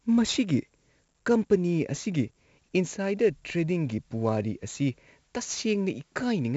ꯃꯁꯤꯒꯤ ꯀꯝꯄꯅꯤ ꯑꯁꯤꯒꯤ ꯏꯟꯁꯥꯏꯗꯔ ꯇ꯭ꯔꯦꯗꯤꯡꯒꯤ ꯄꯨꯋꯥꯔꯤ ꯑꯁꯤ ꯇꯁꯦꯡꯅ ꯏꯀꯥꯏꯅꯤꯡꯉꯥꯏꯅꯤ꯫